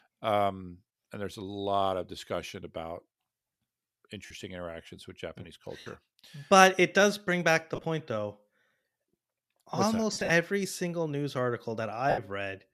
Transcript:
mm-hmm. um, and there's a lot of discussion about interesting interactions with mm. japanese culture but it does bring back the point though What's almost that? every single news article that i've read